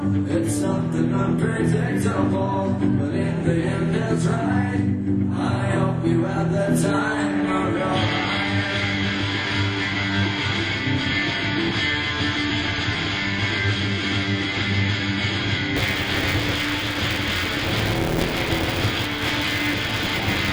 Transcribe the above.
the time